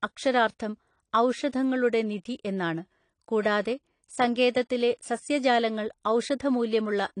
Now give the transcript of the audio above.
അക്ഷരാർത്ഥം ഔഷധങ്ങളുടെ നിധി എന്നാണ്, കൂടാതെ സങ്കേതത്തിലെ സസ്യജാലങ്ങൾ ഔഷധ മൂല്യമുള്ള